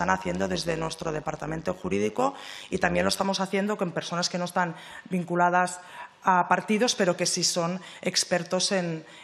haciendo desde nuestro departamento jurídico y también lo estamos haciendo con personas que no están vinculadas a partidos, pero que sí son expertos en,